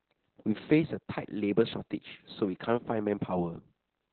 we face a tight labour shortage so we can't find manpower